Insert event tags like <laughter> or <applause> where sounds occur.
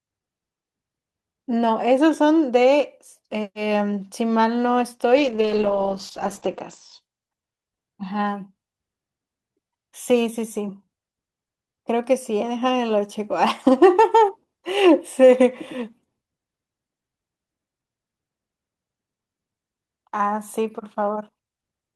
no, esos son de, eh, em, si mal no estoy, de los aztecas. Ajá. Sí, sí, sí. Creo que sí, eh, déjame lo checo. <laughs> Sí. Ah, sí, por favor.